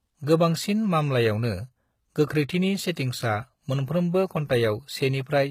गोबांसिन मामलायावनो, गोख्रैथिनि सेटिंग्सा मोनफ्रोमबो घन्थायाव 1 निफ्राय